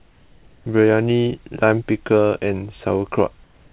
Biryani Lime Pickle and Sauerkraut